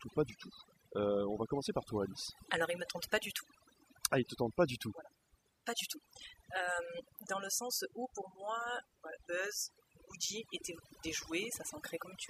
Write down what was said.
ou pas du tout On va commencer par toi Alice. Alors il me tente pas du tout. Ah il te tente pas du tout. Voilà. Pas du tout. dans le sens où pour moi, voilà, Buzz, Woody était déjoué. ça s'ancrait comme tu